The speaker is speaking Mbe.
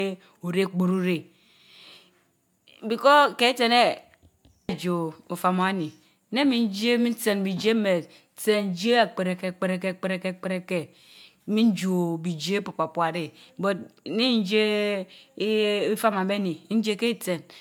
oreh kpuru reh because keh itsi eneh, jo ofama eni neh min jie min sen, minjie meh, tsen jie ekperekeh kperekeh, kperekeh minso bijie kpa pa kpa reh but nii njie eee eeh ofama benii, njie keh tsen,